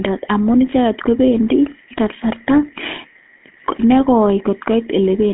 ako